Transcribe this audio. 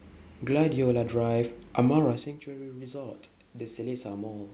Gladiola Drive Amara Sanctuary Resort The Seletar Mall